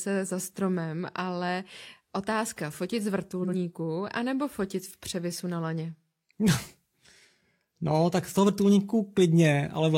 lese za stromem, ale otázka, fotit z vrtulníku anebo fotit v převisu na laně? No, no tak z toho vrtulníku klidně, ale v